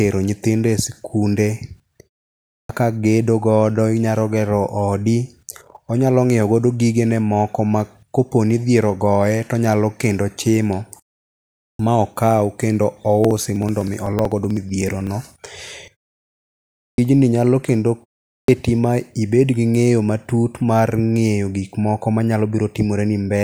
tero nyithindo e skunde, kaka gedo godo inyalo gero odi. Onyalo ng'iew godo gige ne moko ma kopo ni dhier ogoye tonyalo kendo chimo ma okaw kendo ousi mondo mi olo godo midhiero no. Tijni nyalo kendo keti ma ibedgi gi ng'eyo matut mar ng'eyo gik moko manyalo biro timore ni